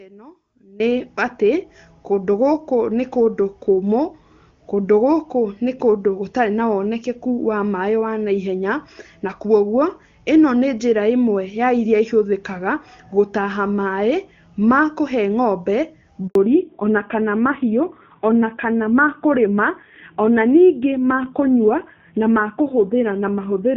ĩno, nĩ atĩ, kũndũ gũkũ nĩ kũndũ kũmũ, kũndũ gũkũ nĩ kũndũ gũtarĩ na wonekeku wa maaĩ wa naihenya. Na kwoguo ĩno nĩ njĩra ĩmwe, ya iria ihũthĩkaga, gũtaha maaĩ, ma kũhe ng'ombe, mbũri ona kana mahiũ. Ona kana ma kũrĩma ona ningĩ ma kũnyua na makũhũthĩra na mahũthĩro